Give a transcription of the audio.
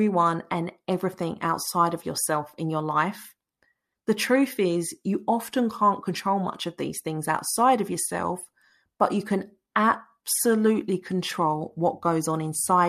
everyone and everything outside of yourself in your life. The truth is, you often can't control much of these things outside of yourself, but you can absolutely control what goes on inside